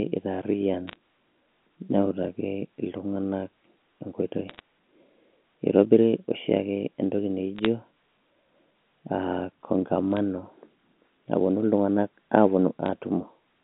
eikariyan neutaki iltung'ana enkoitoi. Eitobiri oshiake entoki naijo kongamano nawuonu iltung'ana aatumo.